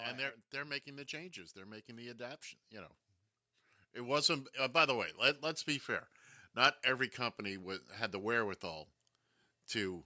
and they're they're making the changes. They're making the adaptation. You know, it wasn't. Uh, by the way, let, let's be fair. Not every company had the wherewithal to